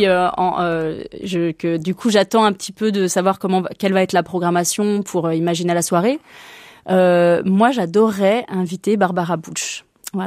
euh, euh, je, que du coup j'attends un petit peu de savoir comment quelle va être la programmation pour euh, imaginer la soirée. moi, j'adorerais inviter Barbara Butch. Voilà,